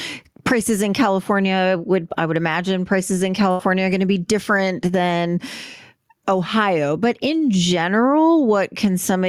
prices in California would I would imagine prices in California are going to be different than Ohio, but in general, what can somebody